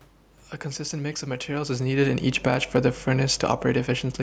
a consistent mix of materials is needed in each batch for the furnace to operate efficiently